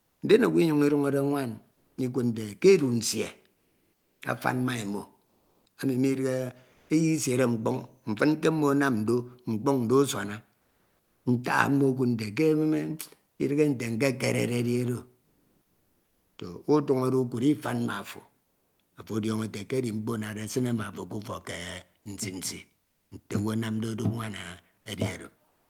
denowu inyuñ iduñọde nwan ikud nte ke edu nsie afan ma imo, emi midighe eyi isiere mkpọñ ndo asuana, ntik mmo ekud ete ke idighe nte nkekasede edi oro. Iduñọde ukud ifan ma ofo, ofo odiọño ete ke edi mkpo anate esine ma ofo ke ufọk ke nsi nsi. Nte anamde odo nwan edi oro.